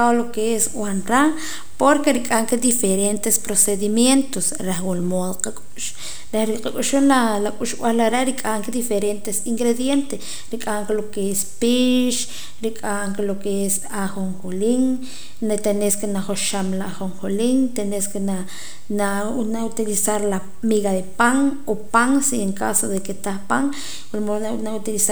lo que es nb'anra porque rik'anqa diferentes procedimientos reh wula mood qak'uxum reh niqak'uxum la k'uxb'al are' rik'anqa diferentes ingredientes rik'anqa lo que es pix, rik'anqa lo que es ajonjolí, le tenes que najoxom la ajonjolí le tenes que nab'an utilizar la miga de pan o pan si en caso de que tah pan wula modo nab'anam utilizar